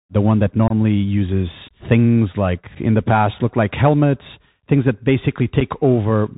the one that normally uses things like in the past look like helmets, things that basically take over